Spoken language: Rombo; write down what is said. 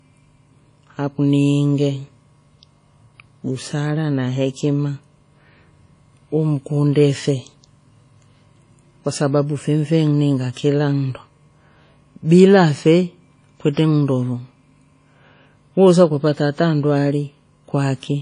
akuniinge busara na hekima umkunde fe. kwa sababu fe nfe ekuniinga kila nndo bila fe kwetre nndo fo ye wosa ukapata hata ndwari kwakii.